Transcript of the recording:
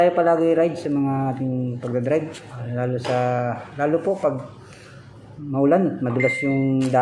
tayo palagi ride sa mga ating pagdadrive lalo sa lalo po pag maulan at madulas yung